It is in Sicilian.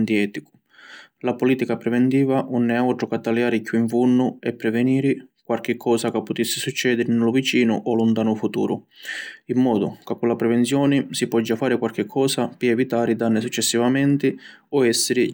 eticu. La politica preventiva 'un è autru ca taliari chiù in funnu e preveniri quarchi cosa ca putissi succediri ni lu vicinu o luntanu futuru, in modu ca cu la prevenzioni si pò già fari quarchi cosa pi evitari danni successivamenti o essiri